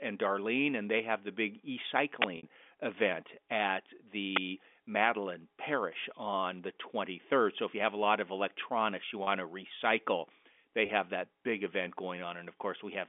and Darlene, and they have the big e cycling event at the Madeleine Parish on the 23rd. So if you have a lot of electronics you want to recycle, they have that big event going on. And of course, we have